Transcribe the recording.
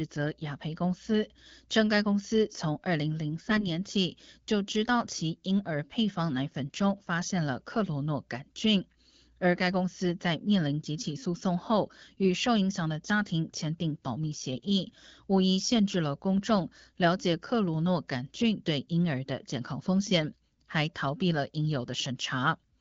责雅培公司称，该公司从2003年起就知道其婴儿配方奶粉中发现了克罗诺杆菌，而该公司在面临几起诉讼后，与受影响的家庭签订保密协议，无疑限制了公众了解克罗诺杆菌对婴儿的健康风险，还逃避了应有的审查。